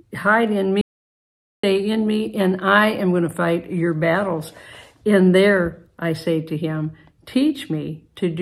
hide in stay in me, and I am going to fight your battles. And there I say to him, teach me to do